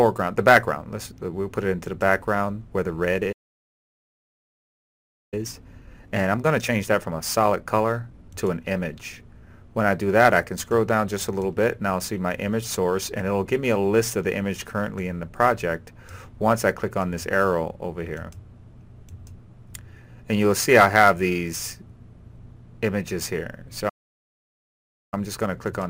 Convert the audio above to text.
foreground, the background. Let's we'll put it into the background where the red is, and I'm going to change that from a solid color to an image. When I do that, I can scroll down just a little bit, and I'll see my image source, and it'll give me a list of the image currently in the project once I click on this arrow over here. And you'll see I have these images here. So I'm just going to click on